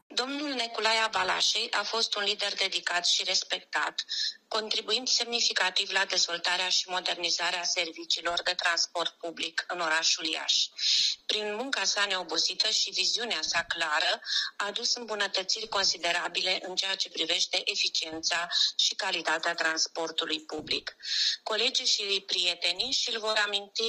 Domnul Neculaia Balașe a fost un lider dedicat și respectat, contribuind semnificativ la dezvoltarea și modernizarea serviciilor de transport public în orașul Iași. Prin munca sa neobosită și viziunea sa clară, a adus îmbunătățiri considerabile în ceea ce privește eficiența și calitatea transportului public. Colegii și prietenii și-l vor aminti